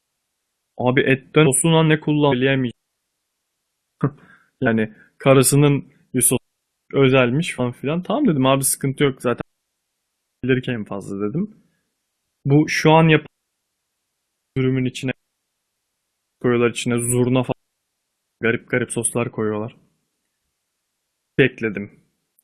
Abi et Sosuna ne kullandığını söyleyemeyeceğini Yani karısının bir sosuymuş, özelmiş falan filan. Tamam dedim abi sıkıntı yok zaten olabilir ki en fazla dedim. Bu şu an yapılan dürümün içine koyuyorlar içine zurna falan garip garip soslar koyuyorlar. bekledim.